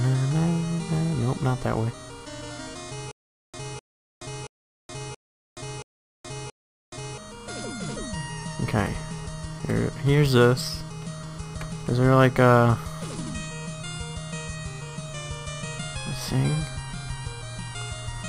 Nope, not that way. Okay. Here, here's this. Is there like a... a thing?